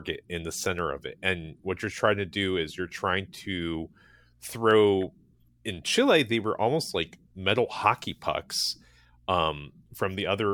in the center of it and what you're trying to do is you're trying to throw in chile they were almost like metal hockey pucks um, from the other